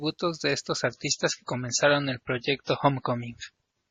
tributos de estos artistas que comenzaron el proyecto Homecoming.